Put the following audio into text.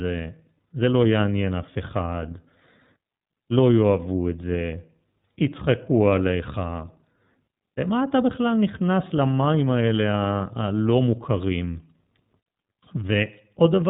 זה, זה לא יעניין אף אחד, לא יאהבו את זה, יצחקו עליך. למה אתה בכלל נכנס למים האלה הלא מוכרים? ועוד דבר